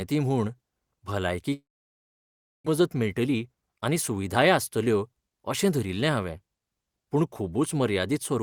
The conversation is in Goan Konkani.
म्हूण, भलायकी मजत मेळटली आनी सुविधाय आसतल्यो अशें धरिल्लें हावें. पूण खूबच मर्यादीत